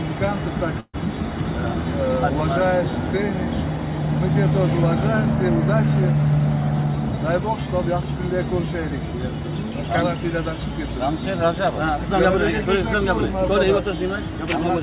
музыкантов так уважаешь ценишь мы тебя тоже уважаем тебе удачи дай бог чтобы yaxshi kunlar ko'rishaylik karantinlardan chiqib ketdi ramshir rajabov sizdan gapirishakkurov